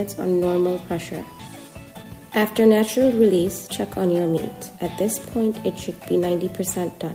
on normal pressure. After natural release, check on your meat. At this point, it should be 90% done.